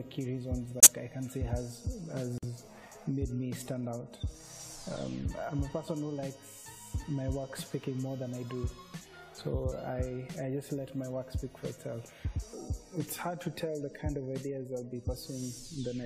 key reasons that I can say has has made me stand out. Um, I'm a person who likes my work speaking more than I do, so I I just let my work speak for itself. It's hard to tell the kind of ideas I'll be pursuing in the